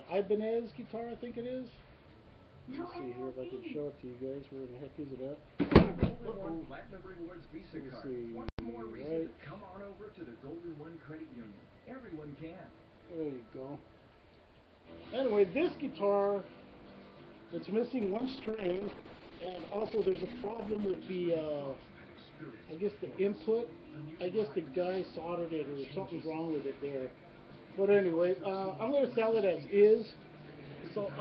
Ibanez guitar, I think it is see here if I can show it to you guys. Where the heck is it at? Let's see. right. come on over to the Golden One Credit Union. Everyone can. There you go. Anyway, this guitar, it's missing one string, and also there's a problem with the, uh, I guess the input. I guess the guy soldered it or something's wrong with it there. But anyway, uh, I'm going to sell it as is. So